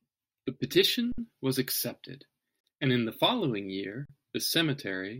The petition was accepted and in the following year the cemetery